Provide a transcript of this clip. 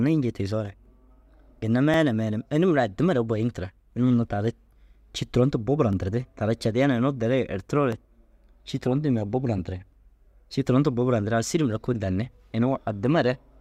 njii tiisoore ginna meele meele ini mire addima re boyiŋ tira. Ini mire taara cî turon du bu burantirdi taara Cadiyanaa inuu dêri ertiroore cî turon di ina bu burandirig. Cî turon du bu burandirigaa sîri mire kôoli danni. Inuu addimare